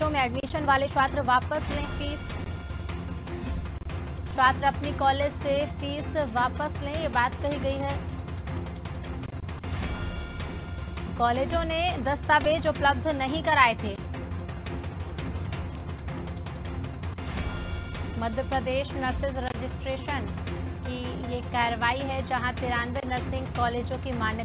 में एडमिशन वाले छात्र वापस लें फीस छात्र अपनी कॉलेज से फीस वापस लें ये बात कही गई है कॉलेजों ने दस्तावेज उपलब्ध नहीं कराए थे मध्य प्रदेश नर्सेज रजिस्ट्रेशन की ये कार्रवाई है जहां तिरानवे नर्सिंग कॉलेजों की मान्यता